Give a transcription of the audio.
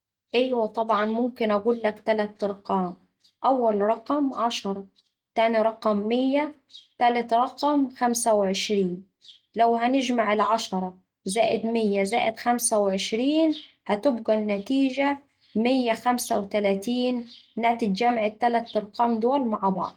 إيوه طبعا ممكن أقولك تلات ارقام، أول رقم عشرة تاني رقم مية تالت رقم خمسة وعشرين، لو هنجمع العشرة زائد مية زائد خمسة وعشرين هتبقا النتيجة مية خمسة وتلاتين، ناتج جمع التلات أرقام دول مع بعض.